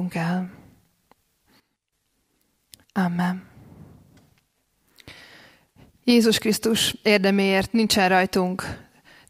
el. Amen. Jézus Krisztus érdeméért nincsen rajtunk